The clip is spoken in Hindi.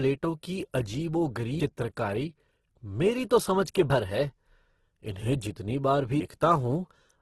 प्लेटो की अजीबो गरीब चित्रकारी मेरी तो समझ के बाहर है। इन्हें जितनी बार भी देखता हूँ,